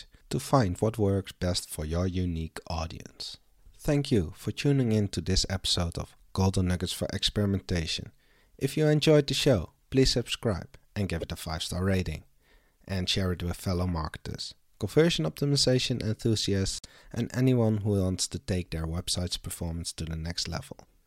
to find what works best for your unique audience. Thank you for tuning in to this episode of Golden Nuggets for Experimentation. If you enjoyed the show, please subscribe and give it a 5 star rating. And share it with fellow marketers, conversion optimization enthusiasts, and anyone who wants to take their website's performance to the next level.